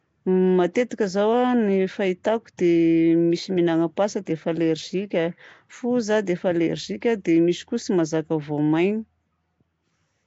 M Matetika izao a ny fahitako dia misy mihignana patsa dia efa alerzika, foza dia efa alerzika, dia misy koa tsy mahazaka voamaina.